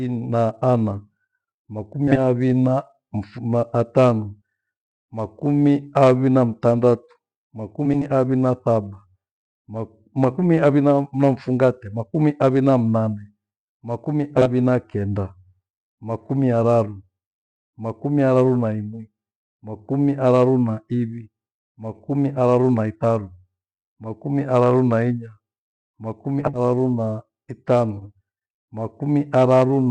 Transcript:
in- na- ana, makumi avi na mfumathatano, makumi avi na mtandatu, makumi avi na thaba, ma- makumi avi na- na mfungate, makumi avi na mnane, makumi avi na kenda, makumi araru. Makumi araru na imwi, makumi araru na ivi, makumi aruru na itharu, makumi aruru na inya, makumi araru naa itano, makami aruru